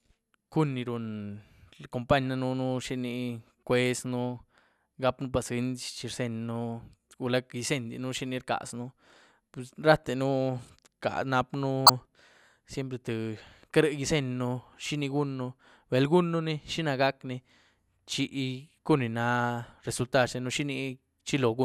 ¿Cun ni run company danënu? Xini cwueznú, gap´ën paceinzy chi rzenyën, gula queity gizenydinu xini rcazën, puz rateën nap´nu siempre tïé caryë izenyën, xiní gunën, bel gunën ni xina gacni chi cun ni náh resultad xtenën, xini chilo